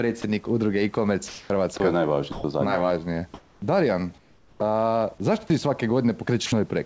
dopredsjednik udruge e-commerce Hrvatska. To je najvažnije, to zadnje. Najvažnije. Darijan, e, zašto ti svake godine pokrećeš novi projekt?